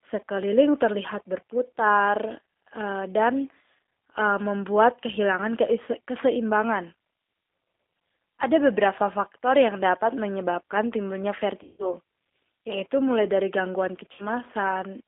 sekeliling terlihat berputar uh, dan uh, membuat kehilangan keseimbangan. Ada beberapa faktor yang dapat menyebabkan timbulnya vertigo, yaitu mulai dari gangguan kecemasan,